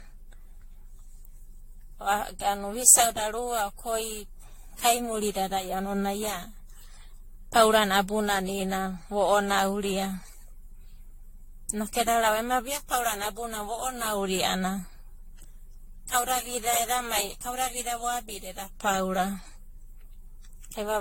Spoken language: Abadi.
Vuisauda rua o koi kaimuri dadai a'ana onina ai ia paurana abunana i'inana vo'onauria. Inoku eda rauai, ema ia paurana abunana vo'onauria a'ana kauda vida eda mai, kauda vida voabida eda paura? Inoku ai